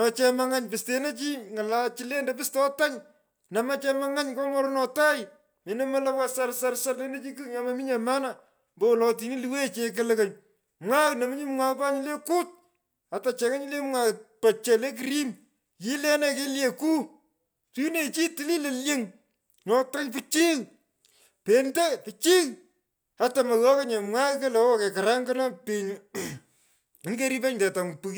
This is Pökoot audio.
Nyo chemuny’any. pusteno chi ny’ala chu lendoi pusto tanyi. Nama chemang’any ngo morno tagh. menomoy lo wo sarsarsar. kentachi kigh nyo mo minyee maana. ombowolo. otini lowenyi chekolokony. mwagh. nominyi mwagh mpaka nyini. le kut. ata cheko nyini le mwagh po cho le cream. yilenenyi kelyeku. suwinenyi chinyi tilil lo lyony. Nyo tany pichiy. pento pichiy. ata moyony’onye mwagh lo awo kekaranyana penyi. Otini keripenyi tetang’u pighyo